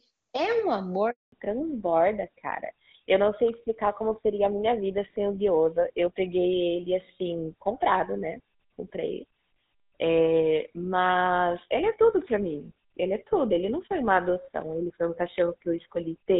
é um amor transborda, cara. Eu não sei explicar como seria a minha vida sem o Guiosa. Eu peguei ele assim, comprado, né? Comprei. É, mas ele é tudo para mim. Ele é tudo. Ele não foi uma adoção, ele foi um cachorro que eu escolhi